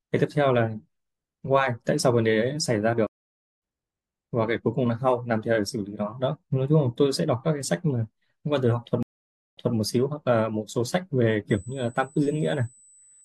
cái tiếp theo là why tại sao vấn đề đấy xảy ra được và cái cuối cùng là how làm thế nào để xử lý nó đó nói chung là tôi sẽ đọc các cái sách mà liên quan tới học thuật một xíu hoặc là một số sách về kiểu như là tam quốc diễn nghĩa này